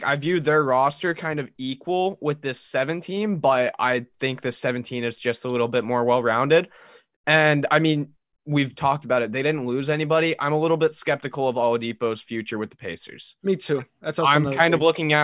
I view their roster kind of equal with this 17, but I think the 17 is just a little bit more well rounded. And I mean, we've talked about it. They didn't lose anybody. I'm a little bit skeptical of Oladipo's future with the Pacers. Me too. That's also I'm kind of looking at